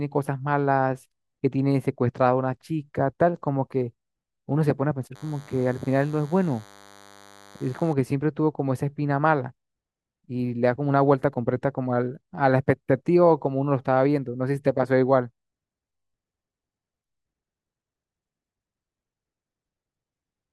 tiene cosas malas, que tiene secuestrada a una chica, tal, como que uno se pone a pensar como que al final no es bueno. Es como que siempre tuvo como esa espina mala y le da como una vuelta completa como al, a la expectativa o como uno lo estaba viendo. No sé si te pasó igual.